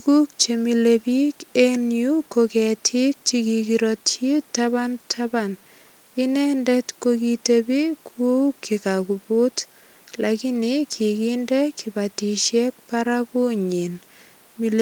Tuguk che milei biik en yu ko ketik che kikirotyi taban taban. Inendet ko kitebi kuu kikapukut lagini kikinde kibatisiek baragunyin. Mile